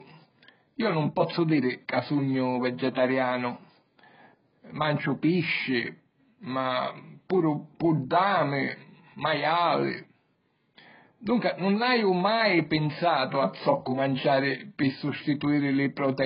iu nun pozzu diri ca sugnu vegetarianu. Manciu pisci, ma puru puddami, maiali. Dunca, nun haju mai pinsatu a zoccu manciari pi sustituìri li proteìni